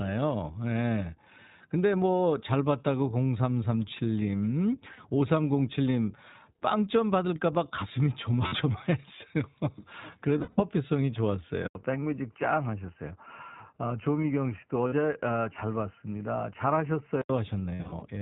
예. 근데 뭐 잘 봤다고 0337님, 5307님 빵점 받을까봐 가슴이 조마조마했어요. 그래도 커피성이 좋았어요. 백뮤직 짱 하셨어요. 아, 조미경 씨도 어제 아, 잘 봤습니다. 잘하셨어요 하셨네요.